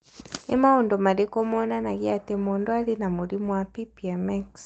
Nĩ maũndũ marĩkũ monanagia atĩ mũndũ arĩ na mũrimũ wa PPM X?